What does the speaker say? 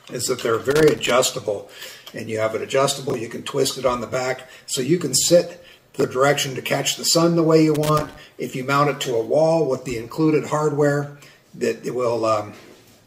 is that they're very adjustable, and you have it adjustable, you can twist it on the back, so you can sit the direction to catch the sun the way you want. If you mount it to a wall with the included hardware, that it will um,